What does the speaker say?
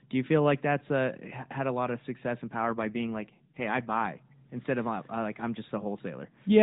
Do you feel like that's uh, a had a lot of success and power by being like, "Hey, I buy." instead of uh, uh like I'm just a wholesaler.